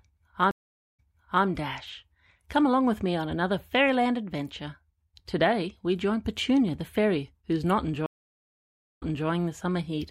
I'm Dash. Come along with me on another fairyland adventure. Today we join Petunia the fairy, who's not enjoying the summer heat.